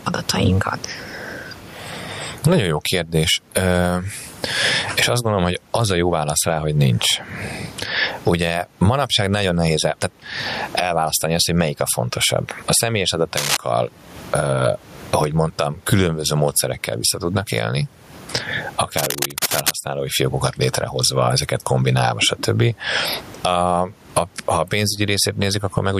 adatainkat? Nagyon jó kérdés. Ö, és azt gondolom, hogy az a jó válasz rá, hogy nincs. Ugye manapság nagyon nehéz el, tehát elválasztani azt, hogy melyik a fontosabb. A személyes adatainkkal, ö, ahogy mondtam, különböző módszerekkel vissza tudnak élni, akár új felhasználói fiókokat létrehozva, ezeket kombinálva, stb. A, a, ha a pénzügyi részét nézzük, akkor meg